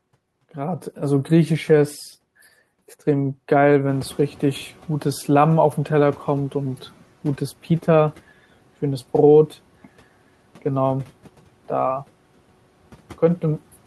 gerade, also griechisches. extrem geil, wenn es richtig gutes Lamm auf den Teller kommt und gutes Pita, schönes Brot. Genau, da könnte,